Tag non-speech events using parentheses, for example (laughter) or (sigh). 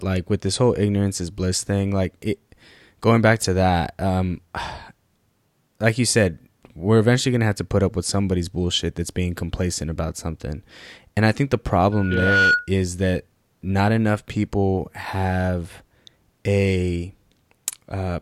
like with this whole ignorance is bliss thing, like it, going back to that, um, (sighs) like you said, we're eventually going to have to put up with somebody's bullshit that's being complacent about something. And I think the problem yeah. there is that not enough people have a uh,